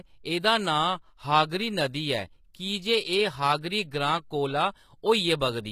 एह्‌‌‌दा नांऽ हागरी नदी ऐ की जे एह्‌‌ हागरी ग्रां कोला होइयै बगदी